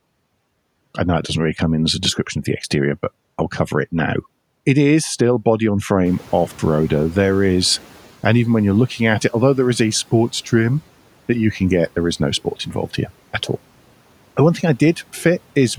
I know it doesn't really come in as a description of the exterior, but I'll cover it now it is still body on frame off roader. There is, and even when you're looking at it, although there is a sports trim that you can get, there is no sport involved here at all. The one thing I did fit is